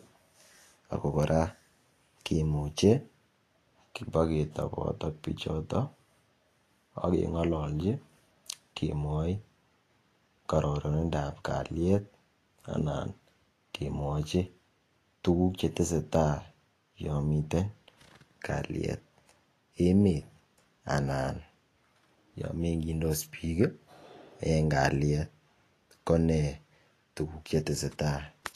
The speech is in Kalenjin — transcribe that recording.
ako kora kimuche kiboketobot ak bichoton ak ibo kengololchi kemwoi kororonindap kalyet anan kemwochi tuguk Che tesetai yon miten kalyet emet anan yon mengchindos bik ii en kalyet ko ne tuguk Che tesetai